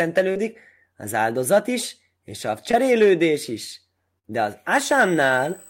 megszentelődik az áldozat is, és a cserélődés is. De az ásámnál,